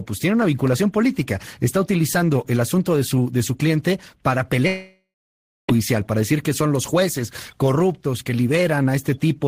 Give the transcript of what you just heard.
pues tiene una vinculación política. Está utilizando el asunto de su, de su cliente para pelearse Judicial, para decir que son los jueces corruptos que liberan a este tipo